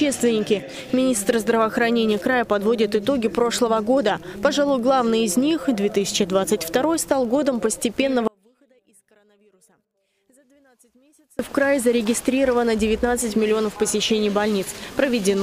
общественники. Министр здравоохранения края подводит итоги прошлого года. Пожалуй, главный из них – 2022 стал годом постепенного выхода из коронавируса. За 12 месяцев в крае зарегистрировано 19 миллионов посещений больниц, проведено